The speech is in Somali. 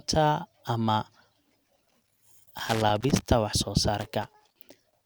ama halaabista wax soo saarka,